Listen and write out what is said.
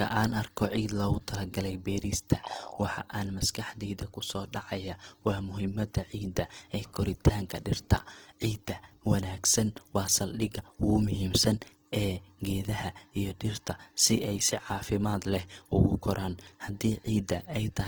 an arko cid logu talo galay berista waxa maskaxdeyda kusodacaya ,muhimada ciida .Cida waangsan waa saldiga ugu wanagsan ee gedaha dhirts, si ay cafimad ogu koran.